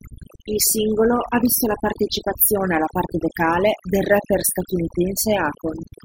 Il singolo ha visto la partecipazione alla parte vocale del rapper statunitense Akon.